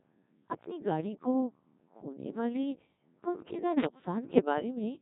اپنی گاڑی کو ہونے والے ممکنہ نقصان کے بارے میں